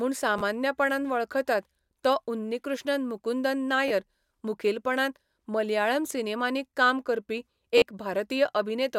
म्हूण सामान्यपणान वळखतात, तो उन्नीकृष्णन मुकुंदन नायर, मुखेलपणान मलयाळम सिनेमांनी काम करपी एक भारतीय अभिनेतो.